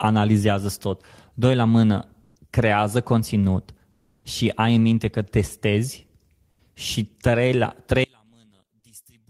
analizează tot. Doi la mână, creează conținut și ai în minte că testezi și trei la, trei la mână, distribuția